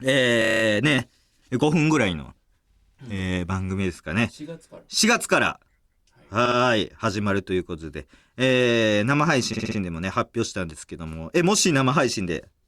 えー、ね、5分ぐらいの、えー、番組ですかね。4月から。4月から。はい、始まるということで。えー、生配信でもね、発表したんですけども、え、もし生配信で